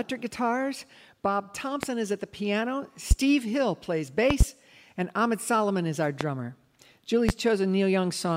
electric guitars. Bob Thompson is at the piano. Steve Hill plays bass. And Ammed Solomon is our drummer. Julie's chosen Neil Young's song,